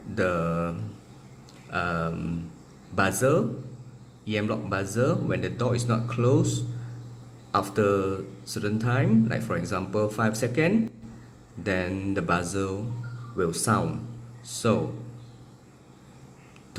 the um, buzzer, EM lock buzzer when the door is not closed after certain time, like for example 5 seconds, then the buzzer will sound. So to